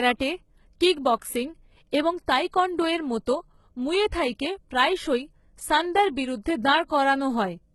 Karate , kickboxing এবং taekwondo এর মতো মুয়াই থাইকে প্রায়শই সান্দার বিরুদ্ধে দাঁড় করানো হয়।